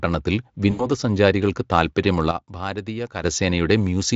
പട്ടണത്തിൽ വിനോദസഞ്ചാരികൾക്ക് താൽപ്പര്യമുള്ള ഭാരതീയ കരസേനയുടെ മ്യൂസിയമുണ്ട്.